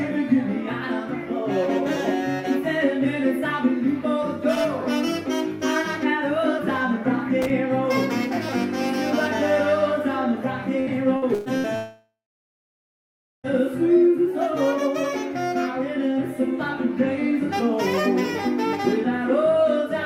day.